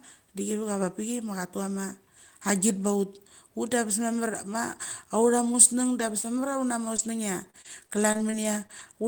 dechevicha avapik ma cha tuchama agit baut. Ut dangebes mamar ma mauthamusneng da bes mamar chia una musneng chia chlan mania.